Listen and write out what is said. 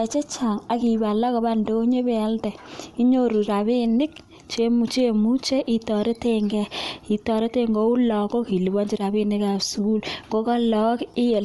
chechang ak iip alak koba indonyo pealde inyoru rapinik chemuche itoretenkei, itorete kou lakokab sukul ilipanchi rapinikab sukul, ko alak